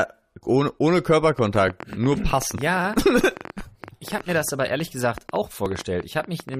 ohne, ohne Körperkontakt, nur passen. Ja, Ich habe mir das aber ehrlich gesagt auch vorgestellt. Ich habe mich